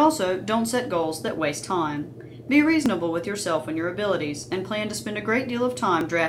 also don't set goals that waste time. Be reasonable with yourself and your abilities, and plan to spend a great deal of time drafting